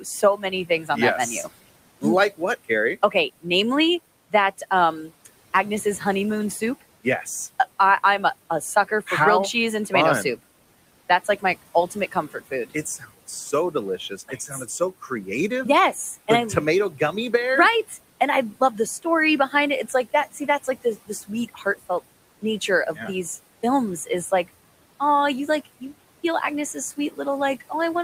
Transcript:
so many things on yes. that menu. Like what, Kari? Okay, namely that um Agnes's honeymoon soup. Yes. I, am a, a, sucker for How grilled cheese and tomato fun. soup. That's like my ultimate comfort food. It sounded so delicious. It sounded so creative. Yes. The and I, tomato gummy bear. Right. And I love the story behind it. It's like that. See, that's like the, the sweet, heartfelt nature of yeah. these films is like, oh, you like you feel Agnes's sweet little like, oh, I wanted